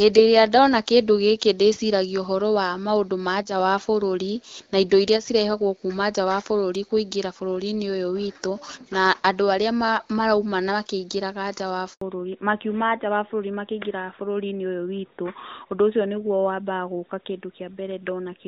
Hĩndĩ ĩrĩa ndona kĩndũ gĩkĩ ndĩciragia ũhoro wa maũndũ ma nja wa bũrũri, na indo iria cirehagwo kuma nja wa bũrũri kũingĩra bũrũri-inĩ ũyũ witũ, na, andũ arĩa marauma makĩingagĩra nja wa bũrũri, makiuma nja wa bũrũri makĩingĩraga bũrũri-inĩ ũyũ witũ, Ũndũ ũcio nĩguo wambaga gũka kĩndũ kĩa mbere ndona